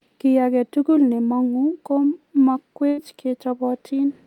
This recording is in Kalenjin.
kiy agetugul ne mang'u ko makwech ke chobotin